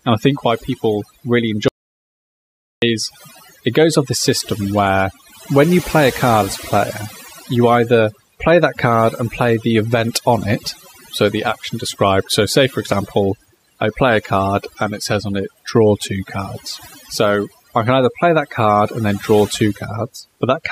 and I think why people really enjoy is it goes off this system where when you play a card as a player, you either play that card and play the event on it, so the action described. So, say for example, I play a card and it says on it, draw two cards. So, I can either play that card and then draw two cards, but that